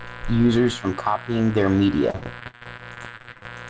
users from copying their media.